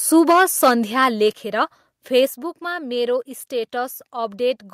शुभ सन्ध्या लेखेर फेसबुकमा मेरो स्टेटस अपडेट